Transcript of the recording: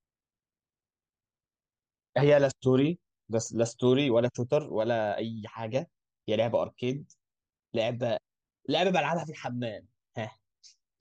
هي لا ستوري بس لا ستوري ولا شوتر ولا اي حاجه هي لعبه اركيد لعبه لعبه بلعبها في الحمام ها